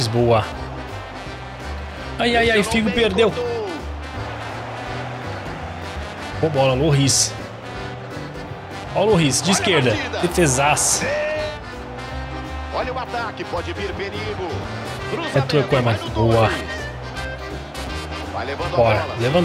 boa. Ai, ai, ai, Figo perdeu. Boa bola, Loris. Ó o Loris, de esquerda. Defesaço. Olha o ataque, pode vir perigo. é tua cor, mas boa. Bora,